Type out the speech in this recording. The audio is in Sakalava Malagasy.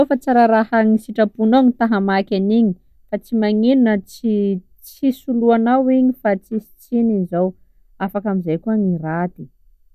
fa tsy ra- raha ny sitraponao gny ta hamaky an'igny fa tsy magnino na tsy tsy soloanao igny fa tsisy tsiny igny zao, afaka amizay koa gny raty.